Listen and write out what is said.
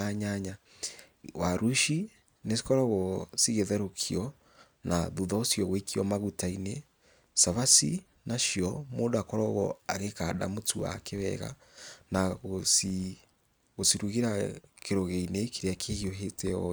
nyanya. Waru ici nĩcikoragwo cigĩtherũkio na thutha ũcio gwĩikio maguta-inĩ. Cabaci nacio, mũndũ akoragwo agĩkanda mũtu wake wega, na gũcirugĩra kĩrũgĩo-inĩ kĩrĩa kĩhiũhĩte o